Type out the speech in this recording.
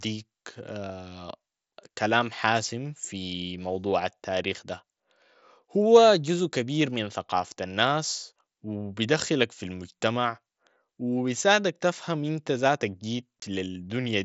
أديك كلام حاسم في موضوع التاريخ ده. هو جزء كبير من ثقافة الناس وبدخلك في المجتمع وبساعدك تفهم أنت ذاتك جيت للدنية